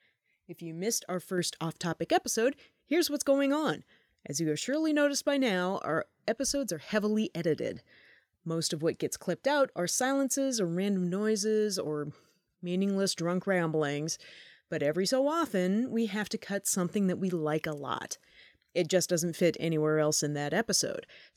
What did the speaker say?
If you missed our first off topic episode, here's what's going on. As you have surely noticed by now, our episodes are heavily edited. Most of what gets clipped out are silences or random noises or meaningless drunk ramblings, but every so often we have to cut something that we like a lot. It just doesn't fit anywhere else in that episode.